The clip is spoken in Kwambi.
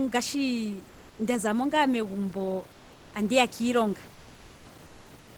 ngele ndazamo ngaa megumbo andiya kiilonga,